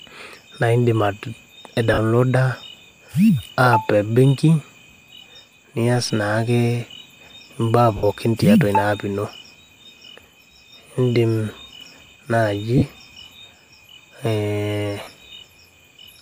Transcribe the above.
naaindim aidownloda  app ebenki nias naakee imbaa pookin tiatua ina app ino. Indim naaji eeh